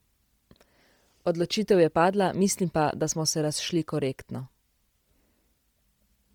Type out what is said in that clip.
Odločitev je padla, mislim pa, da smo se razšli korektno.